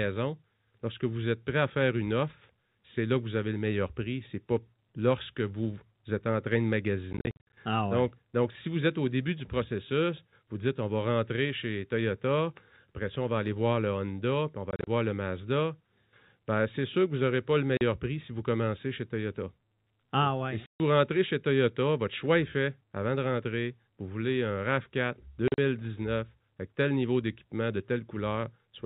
maison. Lorsque vous êtes prêt à faire une offre, c'est là que vous avez le meilleur prix. C'est pas lorsque vous, êtes en train de magasiner. Ah donc, donc, si vous êtes au début du processus, vous dites on va rentrer chez Toyota, après ça, on va aller voir le Honda, puis on va aller voir le Mazda. Ben, c'est sûr que vous n'aurez pas le meilleur prix si vous commencez chez Toyota. Ah Et si vous rentrez chez Toyota, votre choix est fait avant de rentrer. Vous voulez un RAV4 2019 avec tel niveau d'équipement, de telle couleur. Soyez